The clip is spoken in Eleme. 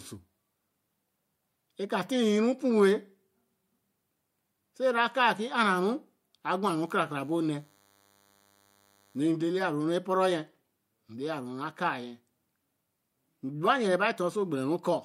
oso. e ka tire ru po we-l se re kaā kī ā ra nu. a gwa ruka ra ka ra bo ne. re beberu ra pōre yen nbe ru re kāā ye. dama yen re bere tor oso gbere ruko.